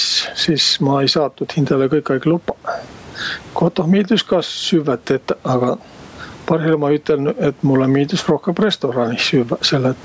sis ma ei saaq tuud hindäle kõik aig lupaq. Kotoh miildüs ka süvväq tetäq, aga parhilla ma ütelnüq, et mullõ miildüs rohkõmb restoraanih süvväq, selle et